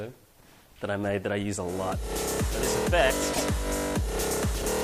that I made that I use a lot. So this effect,